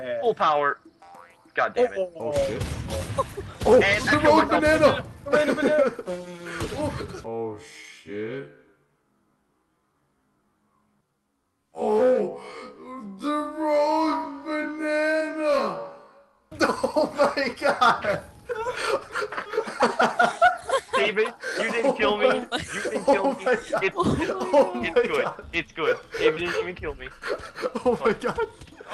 yeah, Full power. God damn it. Oh, oh, oh, shit. oh, and the wrong banana! The banana! banana. oh. oh, shit. Oh, the wrong banana! Oh my god! David, you didn't kill me. Oh you didn't kill me. It's, oh it's good. It's good. It didn't even kill me. Oh my god.